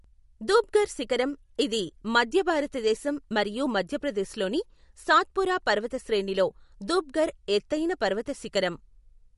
ధూప్ఘర్ శిఖరం, ఇది మధ్య భారతదేశం మరియు మధ్యప్రదేశ్లోని సాత్పురా పర్వత శ్రేణిలో ధూప్ఘర్ ఎత్తైన పర్వత శిఖరం.